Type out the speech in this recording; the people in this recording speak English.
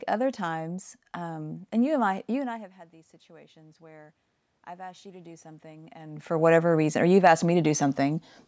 other times, um, and you and I, you and I have had these situations where I've asked you to do something, and for whatever reason, or you've asked me to do something,